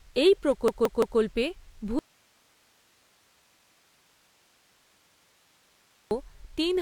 এই প্রকল্পে তিন